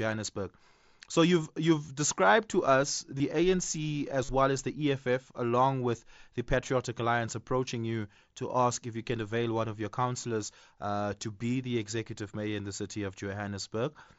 Johannesburg. So you've you've described to us the ANC as well as the EFF, along with the Patriotic Alliance, approaching you to ask if you can avail one of your councillors uh, to be the executive mayor in the city of Johannesburg.